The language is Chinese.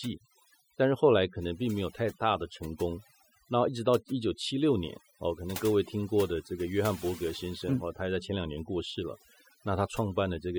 计，但是后来可能并没有太大的成功。那一直到一九七六年，哦，可能各位听过的这个约翰伯格先生，哦，他也在前两年过世了。那他创办的这个